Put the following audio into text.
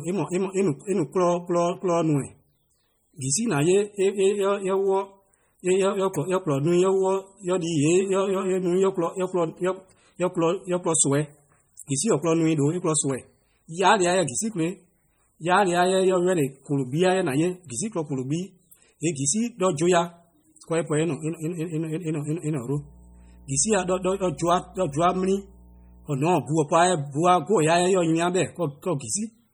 kpon neme: :jili' :an 'ye-a eh no kpon :neme:, :jili' :an 'ye-a :mor eh kpon neme+ eh 'wluh 'o eh di-ih :yee' eh mu eh kpon nimi, :jili'-a kpon neme :due' eh kpon nimi, yai' deh-a 'jeh 'jili'-a kpon, yai'-deh+-a 'jeh :mor eh ready, :korlor:-gba+-a 'jeh :an 'ye-a :jili'-a kpon :korlor:+-gba+ 'weh. :yee' :jili' 'de juh ya 'de eh po-dih eh-a' 'dle, :jili' 'de juh-a 'mla+ 'de eh po-dih eh-a: 'dle, bhu-a 'gormu: 'yor-eh-a 'jeh eh se-a nyni-a 'beh-dih: 'de :jili'